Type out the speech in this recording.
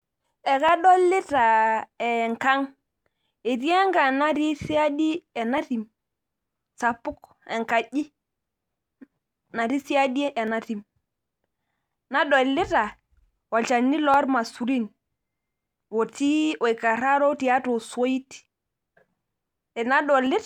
Ekadolita enkang, etii enkang natii siadi ena tim sapuk enkaji, natii siadi ena tim. nadolita olchani loormasurin otii, oikararo tiatua osoit, naadolita